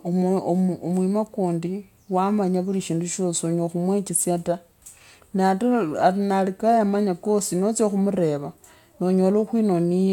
omu omwima kundi waamanya vulishindu shosi shonyela khumuwechesya ta, nee ata nalikayemanya kosi notsya khumureva nonyola uklowive.